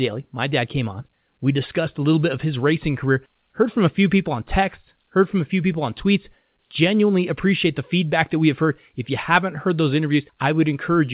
Daly. My dad came on. We discussed a little bit of his racing career, heard from a few people on texts, heard from a few people on tweets. Genuinely appreciate the feedback that we have heard. If you haven't heard those interviews, I would encourage